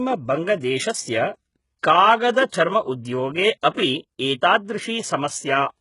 पश्चिमबङ्गदेशस्य कागदचर्मउद्योगे अपि एतादृशी समस्या